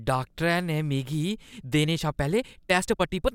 डाक्टरै ने मिगी देने शा पैह्‌लें टैस्ट पट्टी पर